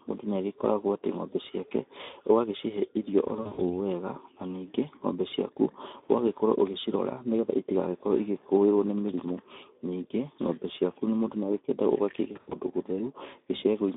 mũndũ nĩagĩkoragwo atĩ ng'ombe ciake ũgagĩcihe irio oroũũ wega, ningĩ ng'ombe ciaku ũgagũkorwo ũgĩcirora nĩgetha itigagĩkworo igĩkũĩrwo nĩ mirimu. Nĩ ng'ombe ciaku mũndũ niegũkeenda ũgagĩciga kũndũ gũtheru gĩcegũinĩ